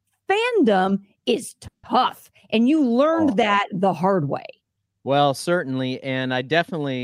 fandom is tough, and you learned oh. that the hard way. Well, certainly, and I definitely